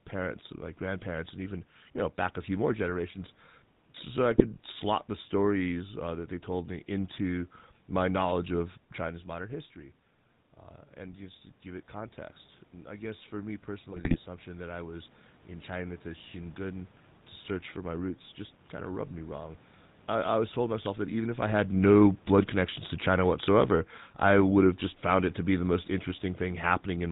parents, my grandparents, and even you know back a few more generations, so I could slot the stories uh, that they told me into my knowledge of China's modern history, uh, and just to give it context. I guess for me personally, the assumption that I was in China to xungen to search for my roots just kind of rubbed me wrong. I, I always told myself that even if I had no blood connections to China whatsoever, I would have just found it to be the most interesting thing happening in